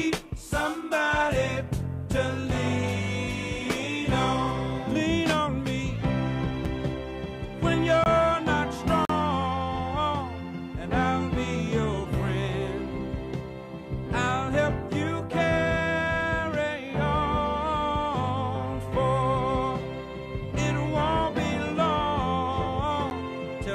somebody to lean on. Lean on me when you're not strong, and I'll be your.